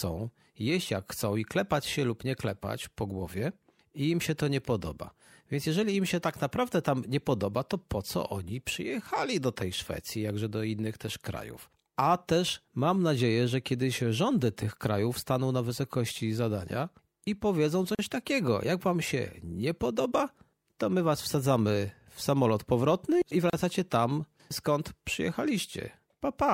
chcą, jeść jak chcą i klepać się lub nie klepać po głowie i im się to nie podoba. Więc jeżeli im się tak naprawdę tam nie podoba, to po co oni przyjechali do tej Szwecji, jakże do innych też krajów? a też mam nadzieję, że kiedyś rządy tych krajów staną na wysokości zadania i powiedzą coś takiego. Jak wam się nie podoba, to my was wsadzamy w samolot powrotny i wracacie tam, skąd przyjechaliście. Pa, pa.